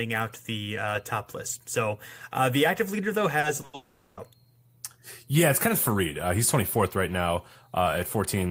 out the uh, top list. So uh, the active leader though has a little go. Yeah, it's Kenneth Faried. Uh, he's 24th right now uh, at 14,